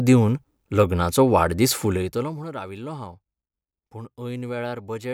दिवन लग्नाचो वाडदीस फुलयतलों म्हूण राविल्लों हांव. पूण ऐन वेळार बजेट